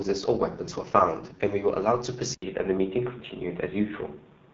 or weapons were found and we were allowed to proceed and the meeting continued as usual